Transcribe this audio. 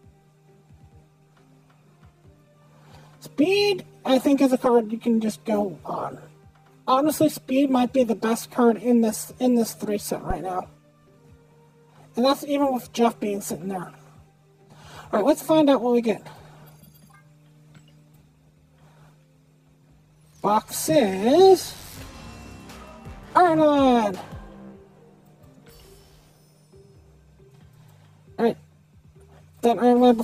Speed, I think, is a card you can just go on. Honestly, speed might be the best card in this in this three set right now. And that's even with Jeff being sitting there. Alright, let's find out what we get. Boxes. Iron Lad. Alright. Than Iron Lad